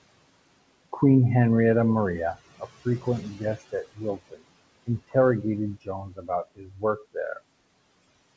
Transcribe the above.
Queen Henrietta Maria, a frequent guest at Wilton, interrogated Jones about his work there.